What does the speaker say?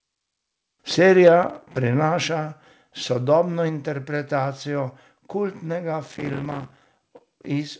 Serija prinaša sodobno interpretacijo kultnega filma iz